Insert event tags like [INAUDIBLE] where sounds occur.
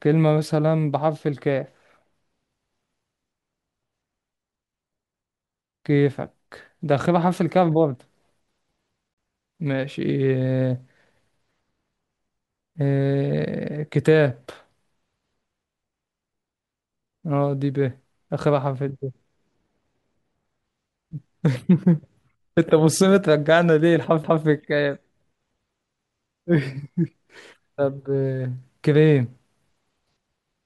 كلمة مثلا بحرف الكاف كيفك دخلها حرف الكاف برضه ماشي إيه. إيه. كتاب اه دي ب اخرها حرف ال ب انت مصر ترجعنا ليه الحرف الكاف [LAUGHS] طب آه، كريم